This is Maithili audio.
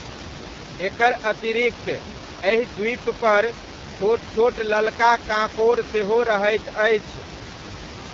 एकर अतिरिक्त एहि द्वीपपर छोट छोट ललका काँकोड़ सेहो रहैत अछि।